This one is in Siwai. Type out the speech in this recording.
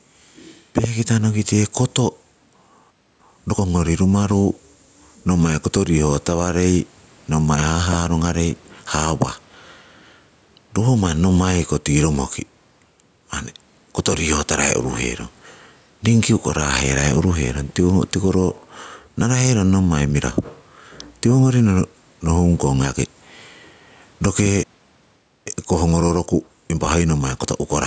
pehkitanokite koto rokongori rumaru nommai kotoriho tawarei, nommai haharungarei hawah, ro ho nommai kiko tii romoki. manni kotoriho tarai huruherong, ringkikuko raa'herai uruherong, tiko ro naraherong nommai mirahu. tiwongori nohungkong yaki roke koh ngororoku, impa hoi nommai koto